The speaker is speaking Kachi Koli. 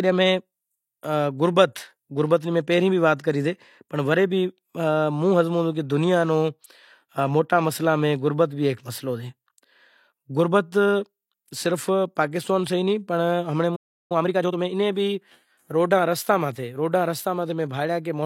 غربت نی میں پہریں بھی وات کری سے وڑے موں ہمزوں کہ دنیا نے موٹاں مسئلاں ماں غربت بھی ہیک مسئلو سے۔ غربت صرف پاکستان نو نتھی میں آمریکا میں روڈاں رستاں متھے بھانڑیا کہ